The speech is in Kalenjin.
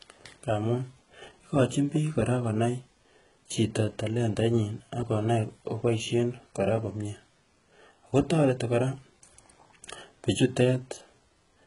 amun ikochin biik kora konai chito talentaitnyin akonai koboisien kora komyee akotoreti kora bichutet